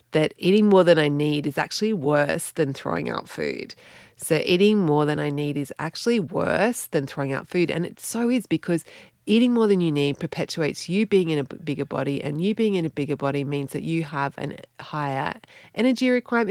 that eating more than I need is actually worse than throwing out food. So, eating more than I need is actually worse than throwing out food. And it so is because eating more than you need perpetuates you being in a bigger body, and you being in a bigger body means that you have a higher energy requirement,